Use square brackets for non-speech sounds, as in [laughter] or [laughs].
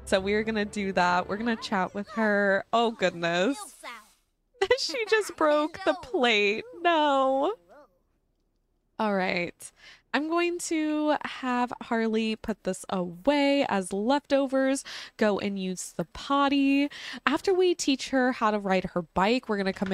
So we're going to do that. We're going to chat with her. Oh, goodness. [laughs] she just broke the plate. No. All right. I'm going to have Harley put this away as leftovers, go and use the potty. After we teach her how to ride her bike, we're going to come